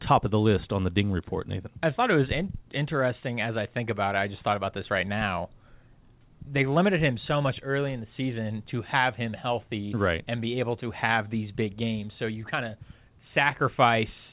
top of the list on the Ding report, Nathan. I thought it was in- interesting as I think about it. I just thought about this right now. They limited him so much early in the season to have him healthy right. and be able to have these big games. So you kind of sacrifice